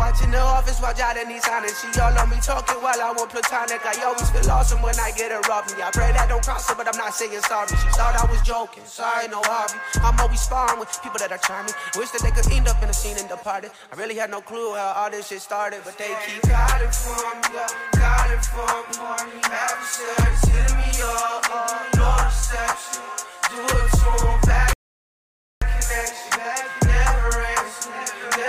watching the office while jotting these honest. She all on me talking while I want platonic. I always feel awesome when I get her off me. I pray that don't cross her, but I'm not saying sorry. She thought I was joking, sorry, no hobby. I'm always sparring with people that are charming. Wish that they could end up in a scene and departed. I really had no clue how all this shit started, but they keep got it for me, got it for me.